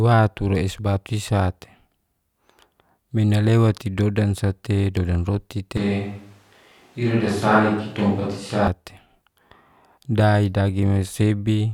iwa tura esbatu'i sa tei. Mina lewati dodansa tei dodan roti tei, ira desaliki tompatisa tei, dai dagi masebi